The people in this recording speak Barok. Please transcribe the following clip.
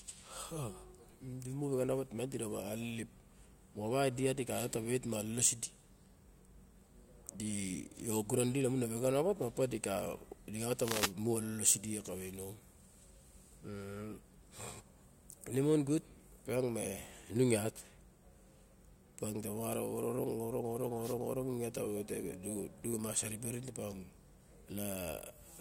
Di mu vexenawat miang idi ra wa alelep moxawa idiu uat di xalot ta wa wet ma lalos idi. Di oguran idi lamun a vexenawat opa di xalat tawa mu a lolos i di ra wa inom a- a. Nemon gt opiang mi inung iat. Miang ta mara rawa iniro orong, orong nung ta ba vade mas tibe tanine ma